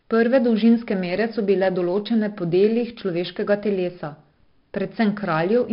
Prve dolžinske mere so bile določene po delih človeškega telesa, predvsem kraljev